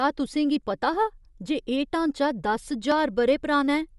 तुसें गी पता हा जे एह् ढांचा दस ज्हार ब'रे पराना ऐ?